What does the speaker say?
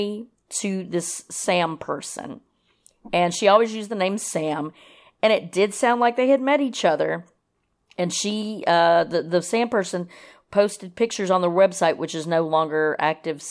to this Sam person. And she always used the name Sam. And it did sound like they had met each other. And she, uh, the, the Sam person, posted pictures on their website, which is no longer active